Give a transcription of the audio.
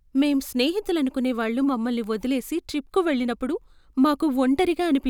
మేం స్నేహితులనుకునేవాళ్ళు మమ్మల్ని వదిలేసి ట్రిప్కు వెళ్ళినప్పుడు మాకు ఒంటరిగా